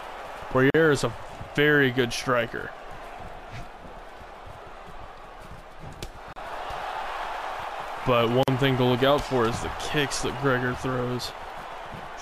Poirier is a very good striker. But one thing to look out for is the kicks that Gregor throws.